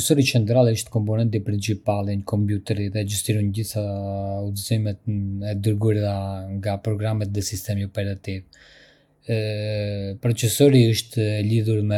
Procesori Centrale (CPU) është komponenti principale i një kompjuteri dhe gestiron të gjitha udhëzimet e dërguara nga programet dhe sistemi operativ. CPU është e lidhur me